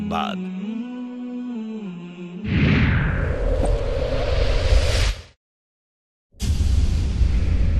मुबारकबाद